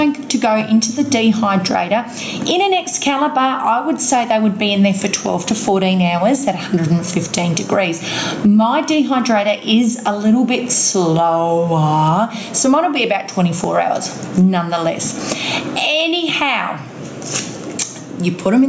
going to go into the dehydrator. In an Excalibur, I would say they would be in there for 12 to 14 hours at 115 degrees. My dehydrator is a little bit slower, so mine will be about 24 hours nonetheless. Anyhow, you put them in